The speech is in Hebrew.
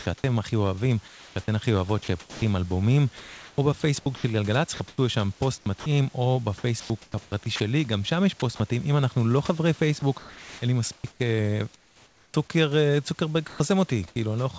שאתם הכי אוהבים, שאתן הכי אוהבות שפותחים אלבומים, או בפייסבוק של גלגלצ, חפשו שם פוסט מתאים, או בפייסבוק הפרטי שלי, גם שם יש פוסט מתאים. אם אנחנו לא חברי פייסבוק, אין לי מספיק, אה, צוקר, אה, צוקרברג חוסם אותי, כאילו, אני לא